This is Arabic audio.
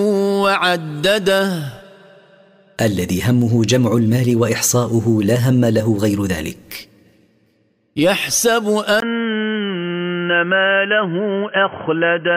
وعدده الذي همه جمع المال واحصاؤه لا هم له غير ذلك يحسب ان ماله اخلده